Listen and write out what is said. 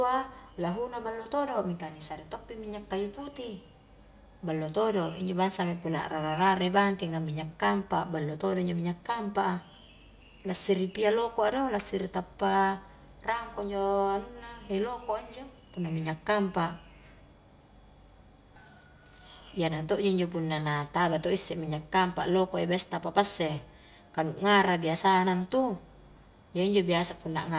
ulua, lahuna ballo todo, mingka ni sare toppi minyak kayu putih, ballo todo injo bangsami punna rara-rara bangkenga minyak kampa ballo todo injo minyak kampa a, lassiri pia lokoa do lassiri tappa rangko injo anunna loko' a injo na minyak kampa, iyana to' isse injo punna na taba tosse minyak kampa loko a iya biasa tappa passe, ka nu ngara biasana intu, iya injo biasa punna